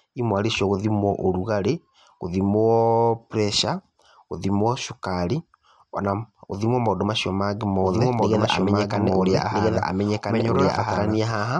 imwe arĩ cio gũtimwo ũrugarĩ, gũthimwo pressure, gũthimwo cukari, ona gũthimwo maũndũ macio mangĩ mothe nĩgetha amenyekane ũrĩa ahana. Ũmenyo ũrĩa ũrabatarania haha